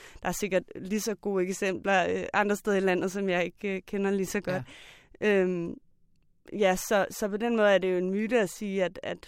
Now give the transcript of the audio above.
der er sikkert lige så gode eksempler øh, andre steder i landet, som jeg ikke øh, kender lige så godt. Ja. Øhm, ja, så, så på den måde er det jo en myte at sige, at, at